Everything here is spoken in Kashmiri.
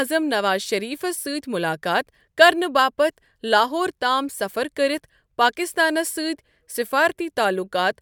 اعظم نواز شٔریٖفَس سۭتہِ مُلاقات کرنہٕ باپتھ لاہور تام سفر كرِتھ پاکستانَس سۭتہِ سفٲرتی تعلُقات